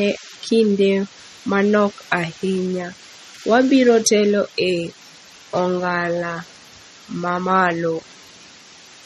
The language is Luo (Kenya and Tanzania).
kinde manok ahinya wabiro telo e ong'ala mamalo".